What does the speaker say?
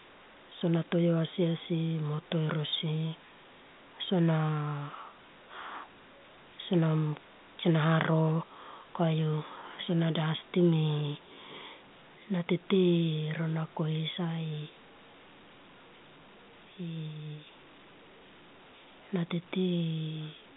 sona toyo asi asi mo toi e rosi sona, sona, sona haro koyu sona dastim e na tetei e ronako esa e na tetei e.